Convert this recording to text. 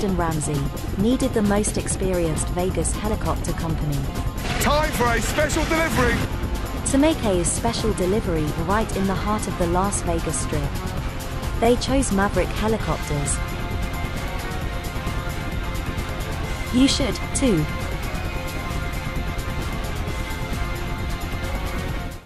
Ramsay needed the most experienced Vegas helicopter company. Time for a special delivery! a special delivery right in the heart of the Las Vegas Strip. They chose Maverick Helicopters. You should, too.